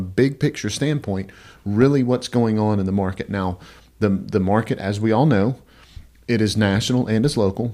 big picture standpoint, really what's going on in the market now. The the market, as we all know, it is national and it's local.